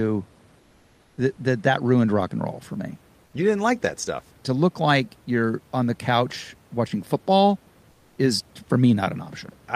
to that that that ruined rock and roll for me. You didn't like that stuff. To look like you're on the couch watching football is for me not an option. I